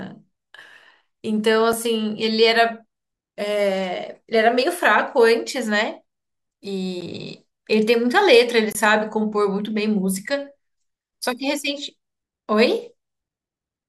Então, assim, ele era, é, ele era meio fraco antes, né? E ele tem muita letra, ele sabe compor muito bem música. Só que recente. Oi?